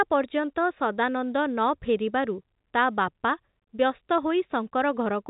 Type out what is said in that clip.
ସନ୍ଧ୍ୟାପର୍ଯ୍ୟନ୍ତ ସଦାନନ୍ଦ ନ ଫେରିବାରୁ, ତା ବାପା ବ୍ୟସ୍ତ ହୋଇ ଶଙ୍କର ଘରକୁ